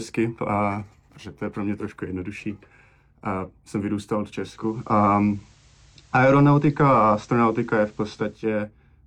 česky, a, že to je pro mě trošku jednodušší. A, jsem vyrůstal v Česku. A, Aeronautika a astronautika je v podstatě